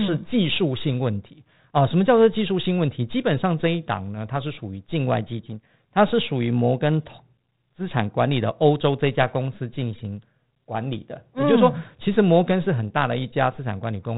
是技术性问题啊！什么叫做技术性问题？基本上这一档呢，它是属于境外基金，它是属于摩根资产管理的欧洲这家公司进行管理的。也就是说，其实摩根是很大的一家资产管理公